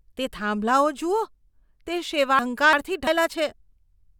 તે થાંભલાઓ જુઓ. તે શેવાળથી ઢંકાયેલાં છે.